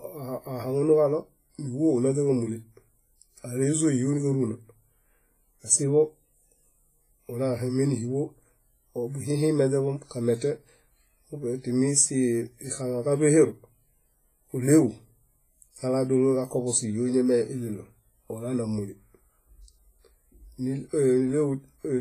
Ahaŋunuġalo níɦuo onaźaġamuli aeleeo éɦio níkáruna yasiḃo, onahemi níɦuo, obuhihimeźeḃom kamete, timisixawa káḃehero óɭeġu nalaa dólo kakuoḃo síɦio iñameɭelo olanamuli níɭeġu